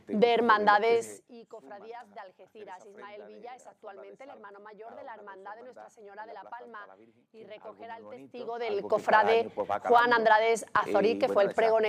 de Hermandades y Cofradías de Algeciras. Ismael Villa es actualmente el hermano mayor de la Hermandad de Nuestra Señora de la Palma y recogerá el testigo del cofrade pues, Juan Andrades Azorí, que fue el pregonero